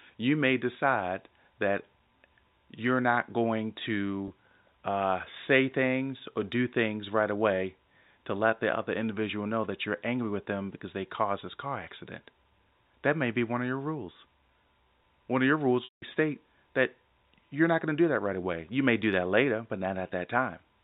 you may decide that you're not going to uh, say things or do things right away to let the other individual know that you're angry with them because they caused this car accident. That may be one of your rules. One of your rules state that you're not going to do that right away. You may do that later, but not at that time.